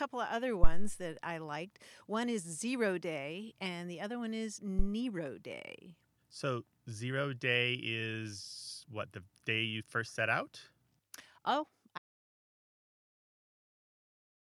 couple of other ones that I liked. One is Zero Day, and the other one is Nero Day. So, Zero Day is what, the day you first set out? Oh, I